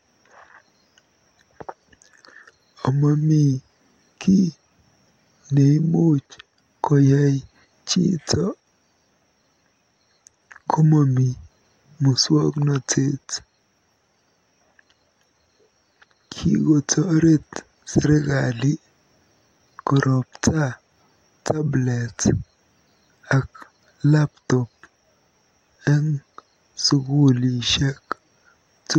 ako mami kiy ne imuch koyai chito komami musoknotet. Kikotoret serikali koropta laptop eng sukulishek